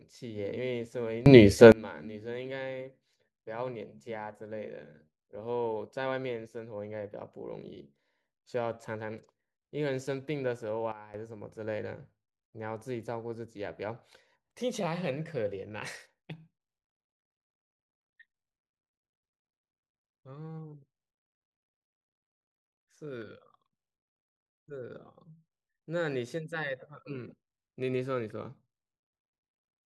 气耶！因为身为女生嘛，女生应该不要黏家之类的，然后在外面生活应该也比较不容易，需要常常一个人生病的时候啊，还是什么之类的，你要自己照顾自己啊，不要听起来很可怜呐、哦，是哦是哦，那你现在的话，嗯，你你说你说，